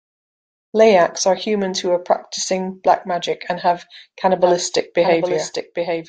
Leyaks are humans who are practicing black magic and have cannibalistic behavior.